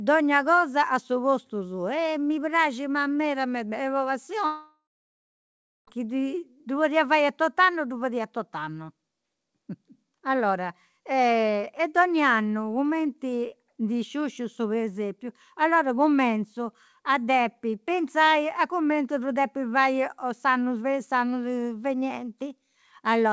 Donnia cosa a su postu suu. E mi praxit ma meda meda, est po passioni chi ddi ddu podia fai a tot'annu ddu fadia a tot'annu. Allora, e donnia annu cumenti ndi sciusciu su presepiu allora cumintzu a depi penzai a cumenti depi fai s'annu s'annu venienti. Allora,